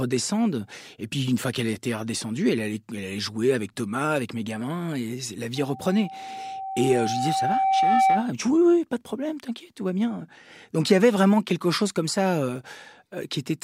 redescende. Et puis, une fois qu'elle était redescendue, elle allait, jouer avec Thomas, avec mes gamins, et la vie reprenait. Et euh, je lui disais, ça va, chérie, ça va. Elle me oui, oui, pas de problème, t'inquiète, tout va bien. Donc, il y avait vraiment quelque chose comme ça euh, qui était